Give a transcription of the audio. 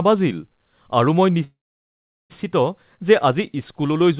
নাবাজিল আৰু মই নিশ্চিত যে আজি স্কুললৈ